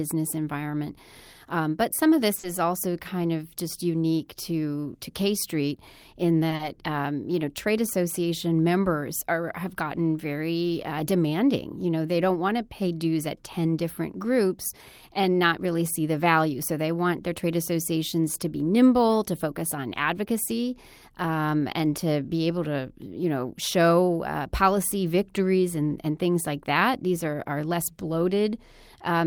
business environment. Um, but some of this is also kind of just unique to to K Street in that um, you know trade association members are have gotten very uh, demanding. You know they don't want to pay dues at ten different groups and not really see the value. So they want their trade associations to be nimble, to focus on advocacy, um, and to be able to you know show uh, policy victories and and things like that. These are are less bloated um,